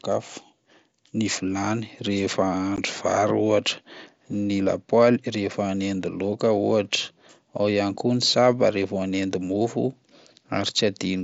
ny vilany rehefa hahandro vary ohatra, ny lapoaly rehefa hanendy laoka ohatra, ao ihany koa ny saba raha vao hanendy mofo, ary tsy adino